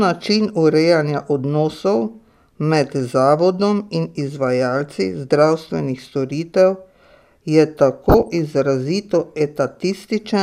način urejanja odnosov med Zavodom in izvajalci zdravstvenih storitev je tako izrazito etatističen